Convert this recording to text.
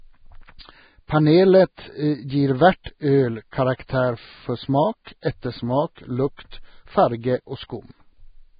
Panelet gir hvert øl karakter for smak, ettersmak, lukt, farge og skum.